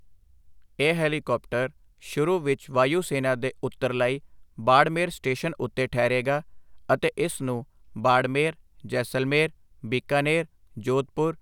ਇਹ ਹੈਲੀਕੌਪਟਰ ਸ਼ੁਰੂ ਵਿੱਚ ਵਾਯੂ ਸੈਨਾ ਦੇ ਉੱਤਰਲਾਈ, ਬਾੜਮੇਰ ਸਟੇਸ਼ਨ ਉੱਤੇ ਠਹਿਰੇਗਾ ਅਤੇ ਇਸ ਨੂੰ ਬਾੜਮੇਰ, ਜੈਸਲਮੇਰ, ਬੀਕਾਨੇਰ, ਜੋਧਪੁਰ